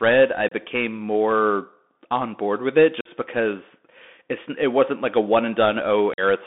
thread, I became more on board with it, just because it's it wasn't like a one and done. Oh, Aerith